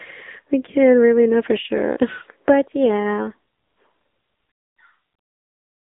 we can't really know for sure. but yeah,